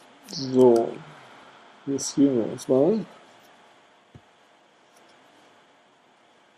So. Hier ist Gmail. Das war.